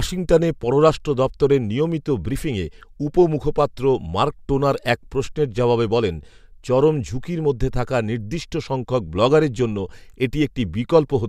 ওয়াশিংটনে পররাষ্ট্র দপ্তরের নিয়মিত ব্রিফিংয়ে উপমুখপাত্র মার্ক টোনার এক প্রশ্নের জবাবে বলেন, ''চরম ঝুঁকির মধ্যে থাকা নির্দষ্ট সংখ্যক ব্লগারের জন্য এটি একটি বিকল্প